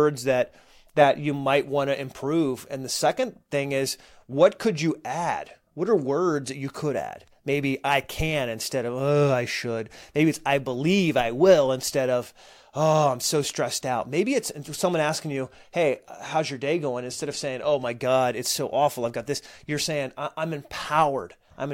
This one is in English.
words that that you might want to improve? And the second thing is what could you add? What are words that you could add? Maybe I can instead of, oh, I should. Maybe it's I believe I will instead of, oh, I'm so stressed out. Maybe it's someone asking you, hey, how's your day going? Instead of saying, oh my God, it's so awful, I've got this, you're saying, I- am empowered. I'm